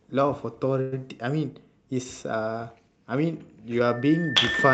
not for authority I mean is uh I mean you are being defiant right